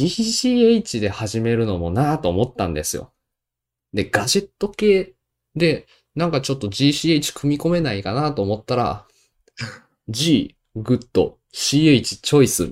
GCH で始めるのもなぁと思ったんですよ。で、ガジェット系で、なんかちょっと GCH 組み込めないかなと思ったら、G、グッド、CH、チョイス